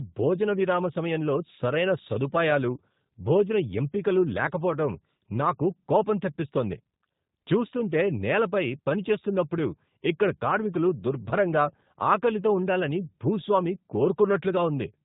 భోజన విరామ సమయంలో సరైన సదుపాయాలు, భోజన ఎంపికలు లేకపోవడం నాకు కోపం తెప్పిస్తోంది. చూస్తుంటే నేలపై పని చేస్తున్నప్పుడు ఇక్కడ కార్మికులు దుర్భరంగా, ఆకలితో ఉండాలని భూస్వామి కోరుకున్నట్లుగా ఉంది.